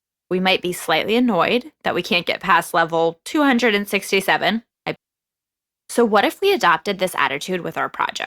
We might be slightly annoyed that we can't get past level 267, So, what if we adopted this attitude with our projects